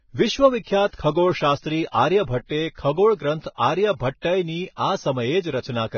વિશ્વવિખ્યાત ખગોળશાસ્ત્રી આર્યભટ્ટે ખગોળગ્રંથ આર્યભટ્ટયની આ સમયે જ રચના